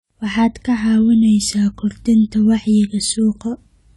Waxaad ka caawinaysaa kordhinta wacyiga suuqa.